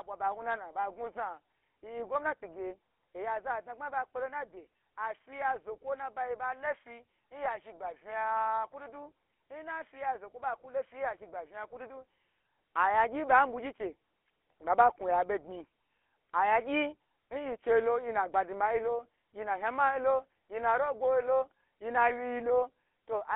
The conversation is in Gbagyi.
ba wu nana ba gnu zun n yiyi gomnati ga oya za dogbayi ba kpo la na ba afuya zokwo nabayi ba lofi nya zhi gba vna kududu nna fiya zokwo ba ku lo fiya zhn gba be bmi ayan gyi n yichu lolo yina gbadumayi lo, yina hamalo, yin rogolo, yinawyi lo to